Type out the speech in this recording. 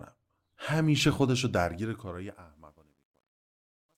همیشه خودشو درگیر کارهای احمقانه میکنه